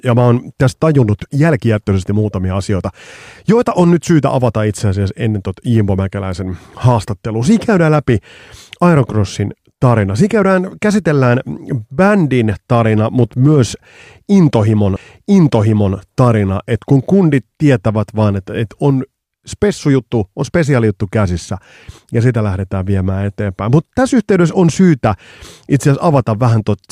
ja mä oon tässä tajunnut jälkijättöisesti muutamia asioita, joita on nyt syytä avata itse asiassa ennen tuota Jimbo Mäkeläisen haastattelua. Siinä käydään läpi Aerocrossin tarina. Siinä käydään, käsitellään bändin tarina, mutta myös intohimon tarina, että kun kundit tietävät vaan, että, että on spessujuttu, on spesiaalijuttu käsissä ja sitä lähdetään viemään eteenpäin. Mutta tässä yhteydessä on syytä itse asiassa avata vähän tuota